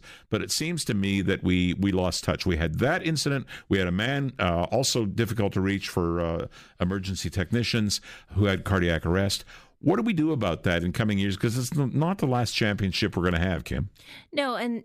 but it seems to me that we we lost touch. We had that incident. We had a man uh, also difficult to reach for uh, emergency technicians who had cardiac arrest what do we do about that in coming years? Because it's not the last championship we're going to have, Kim. No, and